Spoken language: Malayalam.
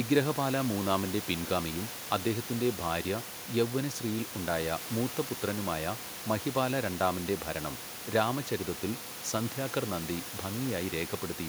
വിഗ്രഹപാല മൂന്നാമന്റെ പിൻഗാമിയും അദ്ദേഹത്തിന്റെ ഭാര്യ യൗവനശ്രീയിൽ ഉണ്ടായ മൂത്ത പുത്രനുമായ മഹിപാല രണ്ടാമന്റെ ഭരണം രാമചരിതത്തിൽ സന്ധ്യാകർ നന്ദി ഭംഗിയായി രേഖപ്പെടുത്തിയിട്ടുണ്ട്.